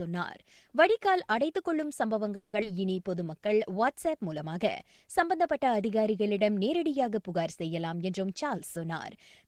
சொன்னார் வடிகால் அடைத்துக் கொள்ளும் சம்பவங்களை இனி பொதுமக்கள் வாட்ஸ்அப் மூலமாக சம்பந்தப்பட்ட அதிகாரிகளிடம் நேரடியாக புகார் செய்யலாம் என்றும் சார்ல்ஸ் சொன்னார்